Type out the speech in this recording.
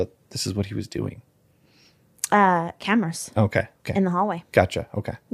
that this is what he was doing? Uh cameras. Okay. Okay. In the hallway. Gotcha. Okay.